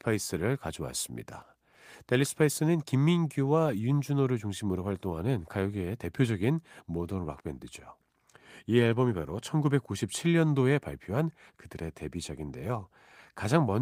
스파이스를 가져왔습니다. 델리 스파이스는 김민규와 윤준호를 중심으로 활동하는 가요계의 대표적인 모던 락밴드죠. 이 앨범이 바로 1997년도에 발표한 그들의 데뷔작인데요. 가장